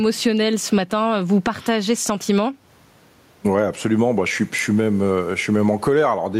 émotionnelle ce matin. Vous partagez ce sentiment Ouais, absolument. Bah, je suis, je suis même, euh, je suis même en colère. Alors